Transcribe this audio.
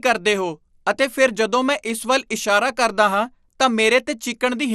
ਕਰਦੇ ਹੋ ਅਤੇ ਫਿਰ ਜਦੋਂ ਮੈਂ ਇਸ ਵੱਲ ਇਸ਼ਾਰਾ ਕਰਦਾ ਹਾਂ ਤਾਂ ਮੇਰੇ 'ਤੇ ਚੀਕਣ ਦੀ